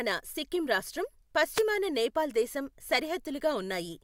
సిక్కిం రాష్ట్రం, పశ్చిమాన నేపాల్ దేశం సరిహద్దులుగా ఉన్నాయి.